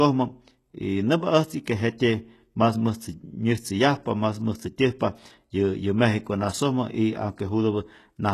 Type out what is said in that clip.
y nämpa äjtzi que jetye' mas mäjtzä myäjtzäyajpa, mas mäjtzätyäjpa yä yä mexico nasojmä y aunque jutäpä